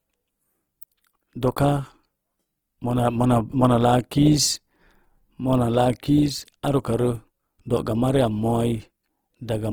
doka mona mona mona laak kiiz mona laak kiiz ar ukarə do'ga mariya mooi daga